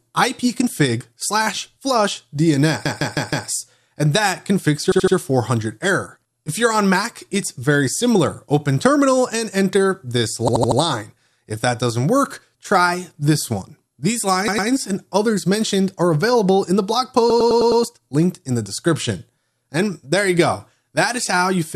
ipconfig slash flush DNS, and that can fix your 400 error. If you're on Mac, it's very similar. Open terminal and enter this line. If that doesn't work, try this one. These lines and others mentioned are available in the blog post linked in the description. And there you go. That is how you